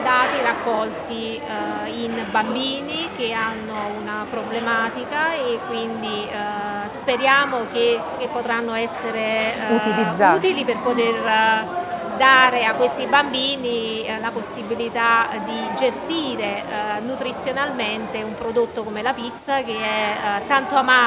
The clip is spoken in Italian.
dati raccolti eh, in bambini che hanno una problematica e quindi eh, speriamo che, che, potranno essere eh, utili per poter eh, dare a questi bambini eh, la possibilità di gestire eh, nutrizionalmente un prodotto come la pizza che è eh, tanto amato